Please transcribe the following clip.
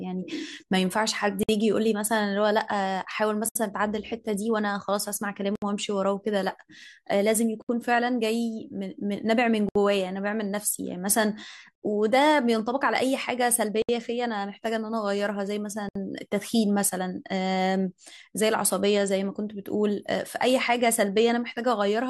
يعني ما ينفعش حد يجي يقول لي مثلا اللي هو لا حاول مثلا تعدل الحته دي وانا خلاص اسمع كلامه وامشي وراه وكده لا آه، لازم يكون فعلا جاي من من- نابع من جوايا نابع من نفسي يعني مثلا وده بينطبق على اي حاجه سلبيه فيا انا محتاجه ان انا اغيرها زي مثلا التدخين مثلا آم، زي العصبيه زي ما كنت بتقول آه، في اي حاجه سلبيه انا محتاجه اغيرها